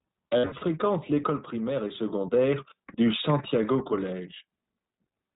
Elle fréquente l'école primaire et secondaire du Santiago College.